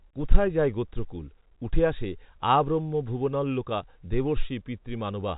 কোথায় যায় গোত্রকূল, উঠে আসে, আব্রহ্মভুবনাল্লোকা দেবর্ষি পিতৃমানবাঃ